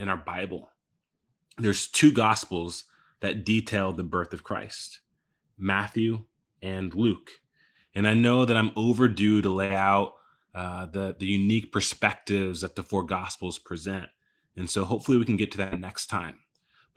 in our Bible? there's two gospels that detail the birth of Christ Matthew and Luke. And I know that I'm overdue to lay out uh, the, the unique perspectives that the four gospels present. And so hopefully we can get to that next time.